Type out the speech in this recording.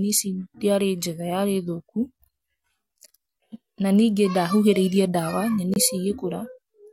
ici ndĩarĩ njega, yarĩ. Thũkũ na ningĩ, ndahuhĩrĩirie ndawa nyeni ici igĩkũra,